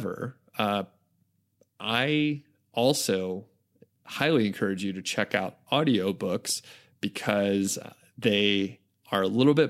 uh, I also highly encourage you to check out audiobooks because uh, they are a little bit